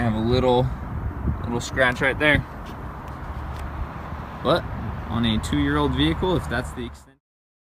have a little, little scratch right there. But on a two-year-old vehicle, if that's the extent of it, actually